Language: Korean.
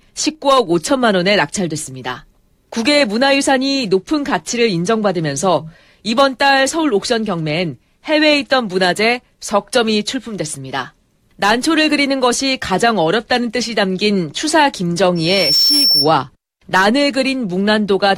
19억 5천만 원에 낙찰됐습니다. 국외 문화유산이 높은 가치를 인정받으면서 이번 달 서울 옥션 경매엔 해외에 있던 문화재 석점이 출품됐습니다. 난초를 그리는 것이 가장 어렵다는 뜻이 담긴 추사 김정희의 시고와 난을 그린 묵난도가